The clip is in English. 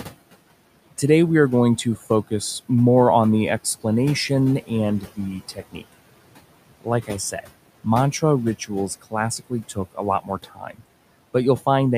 Today, we are going to focus more on the explanation and the technique. Like I said, mantra rituals classically took a lot more time, but you'll find that